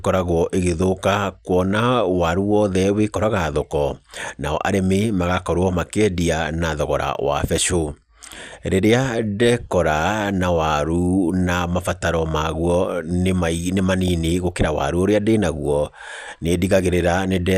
ĩkoragwo ĩgĩthũka kuona waru wothe wĩkoraga thoko, nao arĩmi magakorwo makĩendia na thogora wa becũ. Rĩrĩa ndekora na waru na mabataro maguo nĩ manini gũkĩra waru ũrĩa ndĩnaguo, nĩndigagĩrĩraga nĩ